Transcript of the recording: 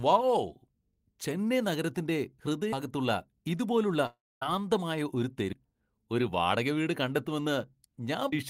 Wow ! Chennai നഗരത്തിന്റെ ഹൃദയഭാഗത്തുള്ള ഇതുപോലുള്ള ശാന്തമായ ഒരു തെരുവിൽ ഒരു വാടക വീട് കണ്ടെത്തുമെന്ന് ഞാൻ പ്രതീക്ഷിച്ചിരുന്നില്ല.